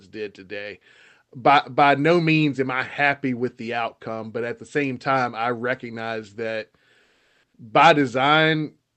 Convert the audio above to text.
did today. By by no means am I happy with the outcome, but at the same time, I recognize that by design,